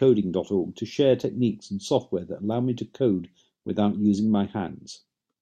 handsfreecoding.org to share techniques and software that allow me to code without using my hands.